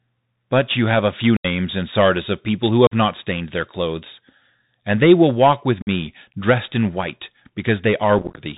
But you have a few names in Sardis of people who have not stained their clothes, and they will walk with me, dressed in white, because they are worthy.